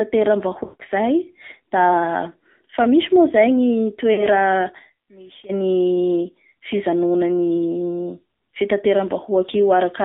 fitaterambahoaky zay, da fa misy moa zay ny toera misy any fijanonan'ny fitaterambahoaky io,